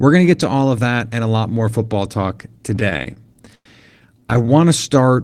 We're going to get to all of that and a lot more football talk today. I want to start